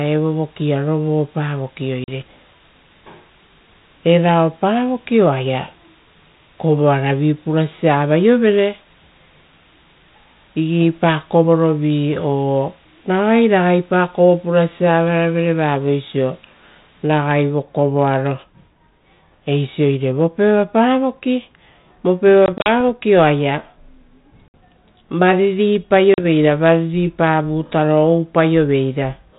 evovokia rovopa voki, oire eraopa voki oaia kovoaravi purasia avaiovere igeipa kovorovi. Ragai ragaipa kovo purasia avaravere vavoisio ragai vokovoaro eisi. Oire vopevapa voki oaia variripaioveira, variripa vutaro oupaio veira